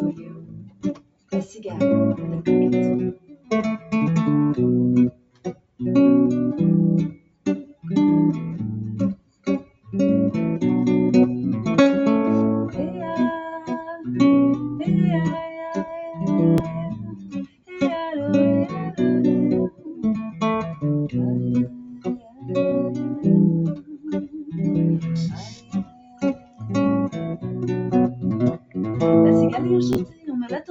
for you